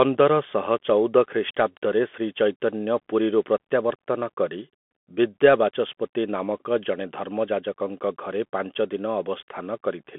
ପନ୍ଦର ଶହ ଚଉଦ ଖ୍ରୀଷ୍ଟାବ୍ଦରେ ଶ୍ରୀଚୈତନ୍ୟ ପୁରୀରୁ ପ୍ରତ୍ୟାବର୍ତ୍ତନ କରି ବିଦ୍ୟାବାଚସ୍ପତି ନାମକ ଜଣେ ଧର୍ମଯାଜକଙ୍କ ଘରେ ପାଞ୍ଚଦିନ ଅବସ୍ଥାନ କରିଥିଲେ